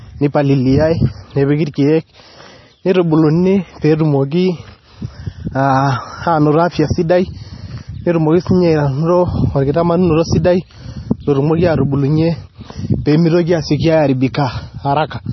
nipaliliai, nepiki irkeek, nitubuluni pee etumoki aa anoto afya sidai, netumoki siinye anoto orkitamanyunoto sidai lotumoki atubulunye pee mitoki aasioki airibika haraka.